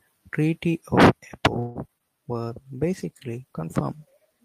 Treaty of Abo were basically confirmed.